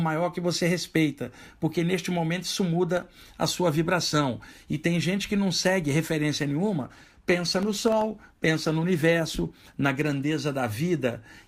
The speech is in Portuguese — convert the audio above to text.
maior que você respeita, porque neste momento isso muda a sua vibração, e tem gente que não segue referência nenhuma, pensa no sol, pensa no universo, na grandeza da vida.